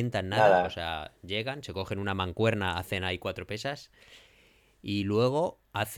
calientan nada, o sea, llegan, se cogen una mancuerna, hacen ahí cuatro pesas y luego